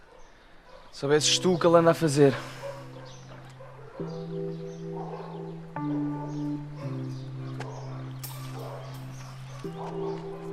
Soubesses tu o que ele anda a fazer.